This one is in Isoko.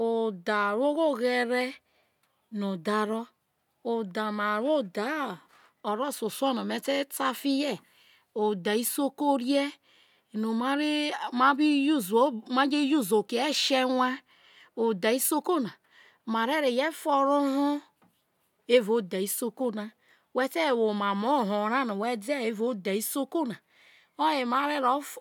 wo oghere no othat o̱ ro ma wo otha isoko no no ma je use evao oke anwa othat isoko na ma re̱ ro̱ fere oho̱ otha isoko na o wo iruo